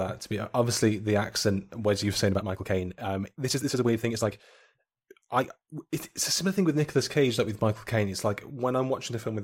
that. To be obviously the accent, as you have said about Michael Caine, um, this is this is a weird thing. It's like I. It's a similar thing with Nicolas Cage, like with Michael Caine. It's like when I'm watching a film with